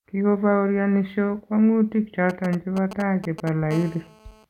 Kikobawooryani Shaw kwang'utik choton chebo tai chebo Lahiri